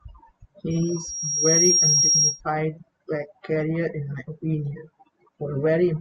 He's a very undignified flag-carrier, in my opinion, for a very